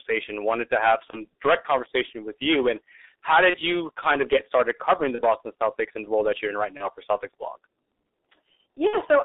conversation, wanted to have some direct conversation with you. And how did you kind of get started covering the Boston Celtics and the role that you're in right now for Celtics blog? Yeah, so